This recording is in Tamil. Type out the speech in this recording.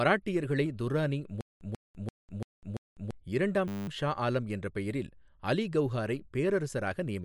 மராட்டியர்களை துர்ரானி இரண்டாம் ஷா ஆலம் என்ற பெயரில் அலி கவுஹாரை பேரரசராக